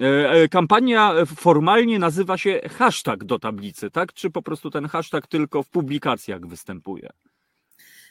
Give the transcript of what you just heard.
E, e, kampania formalnie nazywa się hashtag do tablicy, tak? Czy po prostu ten hashtag tylko w publikacjach występuje?